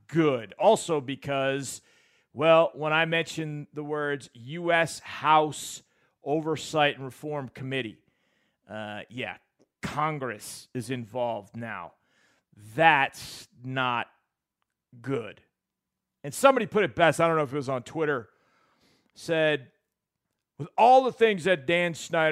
good. Also, because, well, when I mentioned the words U.S. House Oversight and Reform Committee, uh, yeah, Congress is involved now. That's not good. And somebody put it best. I don't know if it was on Twitter. Said, with all the things that Dan Snyder